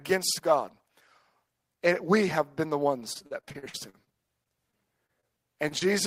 against God. And we have been the ones that pierced him. And Jesus